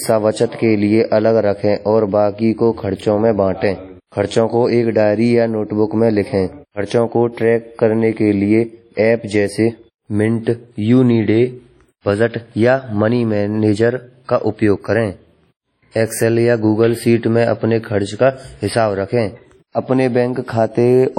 बचत के लिए अलग एक रखे और बाकी को खर्चों में बांटे। खर्चों को एक डॉइरी या नोटबुक में लिखें। खर्चों को ट्रैक करने के लिए ऐप जैसे मिंट, यूनिडे, बजट या मनी मैनेजर का उपयोग करें। एक्सेल या गूगल शीट में अपने खर्च का हिसाब रखें। अपने बैंक खाते